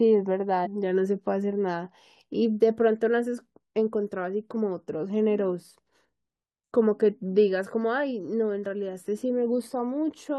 Sí, es verdad, ya no se puede hacer nada. Y de pronto no has es- encontrado así como otros géneros como que digas como, ay, no, en realidad este sí me gusta mucho,